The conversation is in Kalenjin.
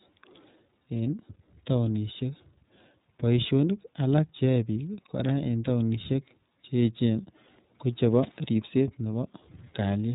en taonisiek. Boisionik alak che yoe biik en taonisiek che eechen ko ripset nebo kalyet.